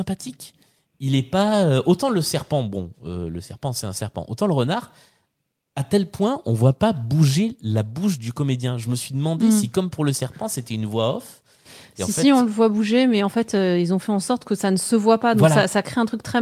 sympathique il n'est pas. Euh, autant le serpent, bon, euh, le serpent, c'est un serpent. Autant le renard, à tel point, on voit pas bouger la bouche du comédien. Je me suis demandé hmm. si, comme pour le serpent, c'était une voix off. si, si, on le voit bouger, mais en fait, euh, ils ont fait en sorte que ça ne se voit pas. Donc, ça, crée un truc très